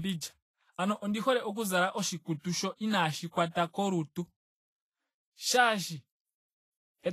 Ano ondi hole okuza oshikutu sho inaashi kwata kolutu. Shashi